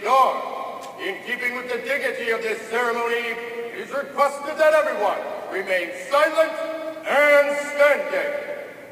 guard. In keeping with the dignity of this ceremony, it is requested that everyone remain silent and standing.